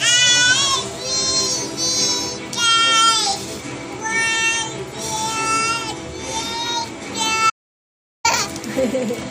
Hehehe